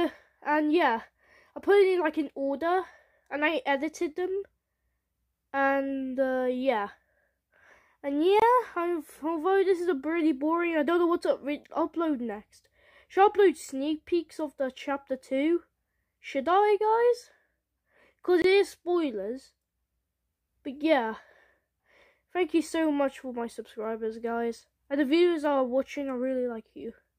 and yeah. I put it in like an order and I edited them. And uh, yeah. And yeah, I've, although this is a really boring, I don't know what to upload next. Should I upload sneak peeks of the chapter 2? Should I, guys? Because it is spoilers. But yeah. Thank you so much for my subscribers, guys. And the viewers are watching, I really like you.